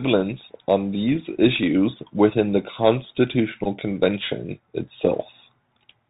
ambivalence on these issues within the constitutional convention itself.